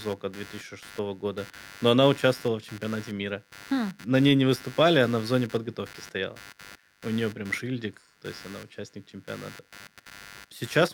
Марзока 2006 года, но она участвовала в чемпионате мира. Хм. На ней не выступали, она в зоне подготовки стояла. У нее прям шильдик, то есть она участник чемпионата. Сейчас